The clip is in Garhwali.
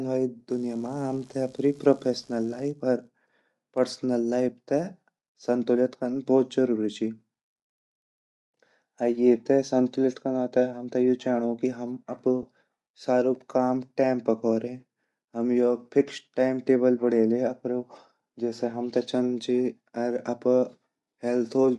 वाई दुनिया मा हमते अपरी प्रोफेशनल लाइफ अर पर्सनल लाइफ ते संतुलित कन भोत ज़रूरी ची अर येते संतुलित कनो ते हमते यु चैंडू की हम अप्रु सारू काम टाइम पर कोरे हम योक फिक्स्ड टाइम-टेबल बंडे दे अप्रु जेसे हमते चन ची अर अपरा हेअल्थो